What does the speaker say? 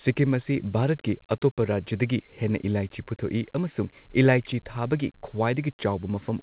ꯁꯤꯛꯀꯤꯝ ꯑꯁꯤ ꯚꯥꯔꯠꯀꯤ ꯑꯇꯣꯞꯄ ꯔꯥꯖ꯭ꯌꯗꯒꯤ ꯍꯦꯟꯅ ꯏꯂꯥꯏꯆꯤ ꯄꯨꯊꯣꯛꯏ ꯑꯃꯁꯨꯡ ꯏꯂꯥꯏꯆꯤ ꯊꯥꯕꯒꯤ ꯈ꯭ꯋꯥꯏꯗꯒꯤ ꯆꯥꯎꯕ ꯃꯐꯝ